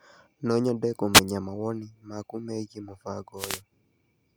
No nyende kũmenya mawoni maku megiĩ mũbango ũyũ.